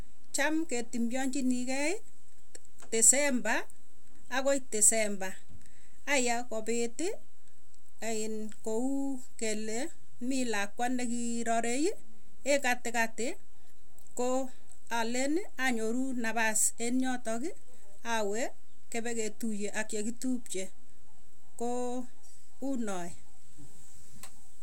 cham ketembeanchinii kei, december akoi december ayaa kopiti iin kou kele mii lakwa nekii rarei katikati, ko aleni anyoru napas en yotoki awee kepeketuiye ak chekitupche. Ko unoe.